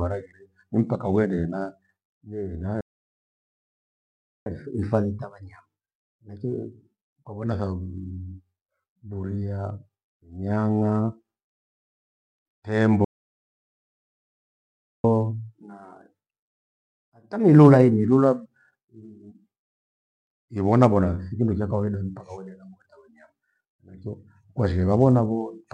halaighire ni mpka uende ena- nieena ifathi ta wanyama. Na ki- ukavona mburia, inyang'a, tembo na- na hata milula iri- irura ehe ivona vana thikindo cha kawaida mpka uende mbugha ta wanyama. Henachio kuwashika na kuwavona pho